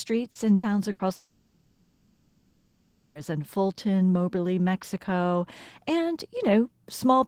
streets in towns across in Fulton, Moberly, Mexico, and, you know, small